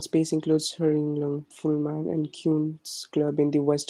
space includes Hurlingham, Fulham and Queen's Club in West